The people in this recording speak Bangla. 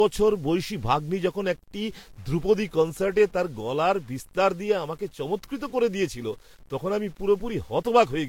বছর বয়সী ভাগ্নি যখন একটি ধ্রুপদী কনসার্টে তার গলার বিস্তার দিয়ে আমাকে চমৎকৃত করে দিয়েছিল তখন আমি পুরোপুরি হতবাক হয়ে